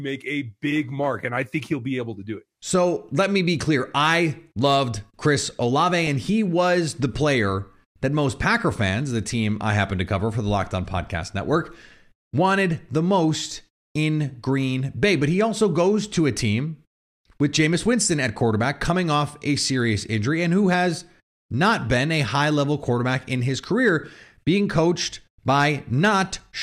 make a big mark. And I think he'll be able to do it. So let me be clear. I loved Chris Olave, and he was the player that most Packer fans, the team I happen to cover for the Locked On Podcast Network, wanted the most in Green Bay. But he also goes to a team with Jameis Winston at quarterback, coming off a serious injury, and who has – not been a high level quarterback in his career, being coached by not